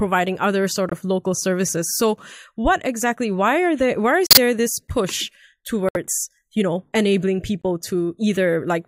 providing other sort of local services. So, what exactly? Why are there? Why is there this push towards? you know enabling people to either like